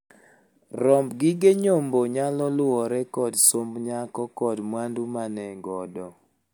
Romb gige nyombo nyalo luwore kod somb nyako kod mwandu ma ne godo.